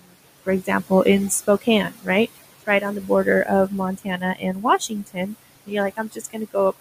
for example, in Spokane, right? It's right on the border of Montana and Washington. And you're like, I'm just going to go